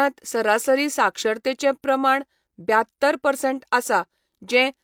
सरासरी साक्षरतेचें प्रमाण ब्यात्तर परसेंट आसा, जें